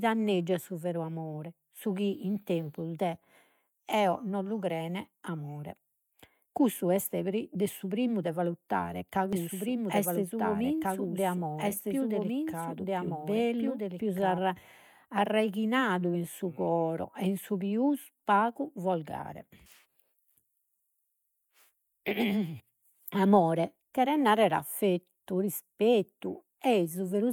danneggiat su veru amore, su chi in tempus no lu creen amore. Cussu est de su primmu de valutare ca cussu est su cominzu de 'amore pius delicadu, pius bellu, pius arra arraighinadu in su coro ei su pius pagu volgare. Amore cheret narrere affettu, rispettu ei su veru